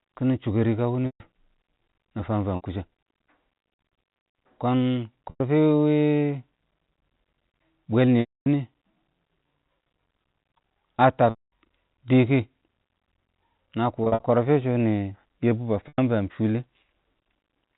kɪnɪ shʊkərɪ ɪng kə wɪnɪ dʊrr, nə fəəm-fəəm kʊshɛ, kɔɔn kɔrfɪ ɪng wɪ, bwɛl nɪyɛ nɪ ə təəb dɪ kɪ, nə kʊrə kɔrfɪ ɪng shɪ wɪ yɛbʊ bə fəəm-fəəm fɪlɪ,